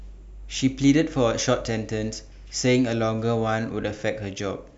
she pleaded for A short sentence saying A longer one would affect her job